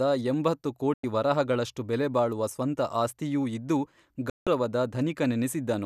ಎಂಬತ್ತು ಕೋಟಿ ವರಹಗಳಷ್ಟು ಬೆಲೆಬಾಳುವ ಸ್ವಂತ ಆಸ್ತಿಯೂ ಇದ್ದು ಗೌರವದ ಧನಿಕನೆನಿಸಿದ್ದನು